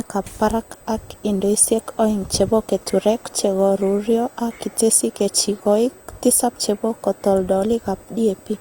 barak ak indoisiek oeng' chebo keturek chegoruryo ak itesyi kechikoik tisab chebo katoldolikab DAP.